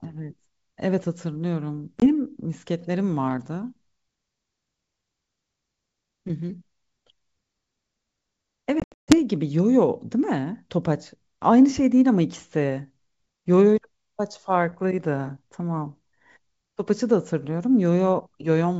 evet. Evet hatırlıyorum. Benim misketlerim vardı. Hı hı. Evet şey gibi yoyo değil mi? Topaç. Aynı şey değil ama ikisi. Yoyo ile topaç farklıydı. Tamam. Topaçı da hatırlıyorum. Yoyo yoyom